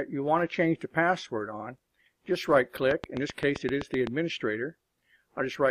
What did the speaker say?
you want to change the password on. Just right click, in this case it is the administrator. I'll just right